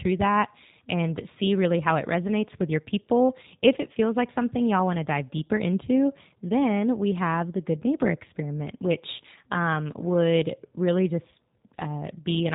through that and see really how it resonates with your people, if it feels like something y'all want to dive deeper into, then we have the Good Neighbor experiment, which um, would really just uh, be an